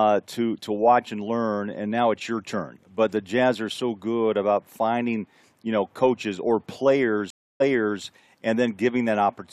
uh, to to watch and learn, and now it's your turn. But the Jazz are so good about finding you know coaches or players and then giving that